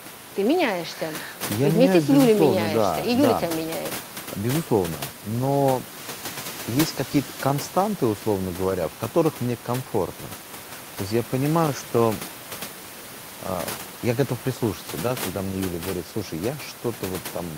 Ты меняешься. Я и вместе с Юлей меняешься. Да, и Юля да, тебя меняет. Безусловно. Но есть какие-то константы, условно говоря, в которых мне комфортно. То есть я понимаю, что э, я готов прислушаться, да, когда мне Юля говорит, слушай, я что-то вот там